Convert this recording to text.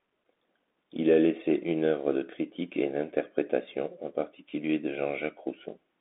Il a laissé une œuvre de critique et d'interprétation, en particulier de Jean-Jacques Rousseau.